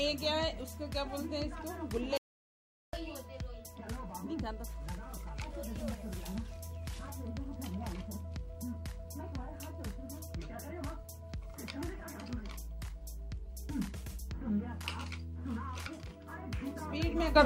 ये क्या है उसको क्या बोलते हैं इसको गुल्ले निकाल दो स्पीड में करो